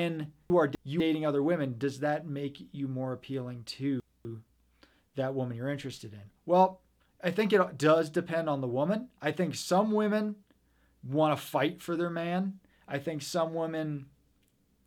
when you are dating other women, does that make you more appealing to that woman you're interested in? Well, I think it does depend on the woman. I think some women want to fight for their man. I think some women